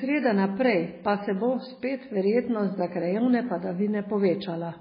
srede naprej pa se bo spet verjetnost za krajevne padavine povečala.